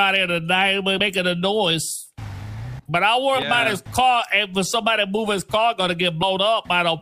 here tonight making a noise. But I worry yeah. about his car, and for somebody moving his car, gonna get blown up by the